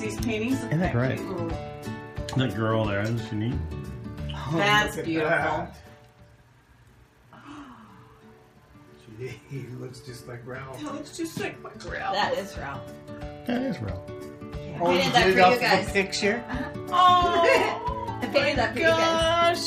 these paintings. Isn't that great? That girl there, isn't she neat? Oh, that's beautiful. That. he looks just like Ralph. He looks just like my Ralph. That is Ralph. That is Ralph. Yeah. Oh, did that for you guys. picture. Uh -huh. Oh gosh.